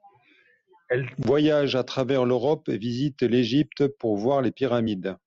Elle voyage à travers l'Europe et visite l'Egypte pour voir les pyramides.